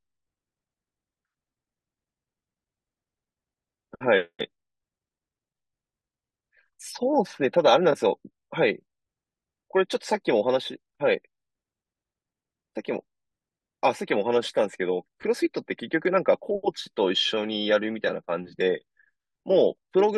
はい。そうですね。ただ、あれなんですよ。はい。これちょっとさっきもお話、はい。さっきもあ、さっきもお話ししたんですけど、クロスフィットって結局なんかコーチと一緒にやるみたいな感じで、もうプログ